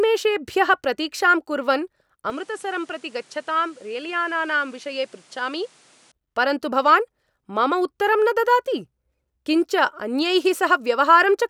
निमेषेभ्यः प्रतीक्षां कुर्वन् अमृतसरं प्रति गच्छतां रेलयानानां विषये पृच्छामि, परन्तु भवान् मम उत्तरं न ददाति, किञ्च अन्यैः सह व्यवहारं च